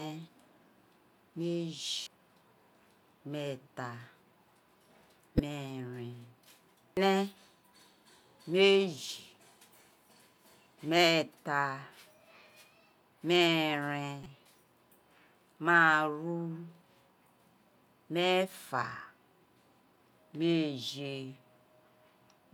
meji, meeta, meeren mene, meji meeta maaru, meefa, meeje,